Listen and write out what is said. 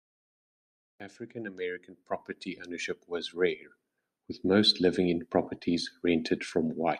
African American property ownership was rare, with most living in properties rented from